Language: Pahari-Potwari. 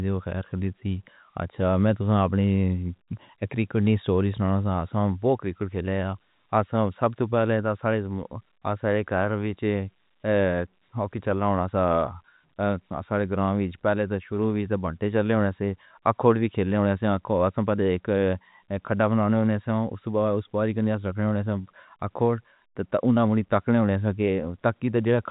وی خیر کرتی ہے۔ اچھا میں تو سنو اپنی کریکن سٹوری سنانا ہے، وہ کریکن کھیل لیا، سب سے پہلے تو سارے آسان ہو گئے۔ کار وچ ہاکی چلانا سا ساڑے گراؤنڈ وچ پہلے تو شروع وچ بٹی چلنے والے سے اکھوڑ بھی کھیلنے والے تھے۔ آسان پہلے ایک کھڈا بنانا ہوتا ہے۔ اس سے بعد اس بارے میں یہ رکھنا ہے کہ اکھوڑ تو نہ مڑی تکلی ہونی والی ہے کہ تکی دے گا۔